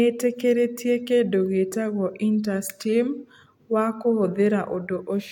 ĩtĩkĩrĩtie kĩndũ gĩtagwo InterStim wa kũhũthĩra ũndũ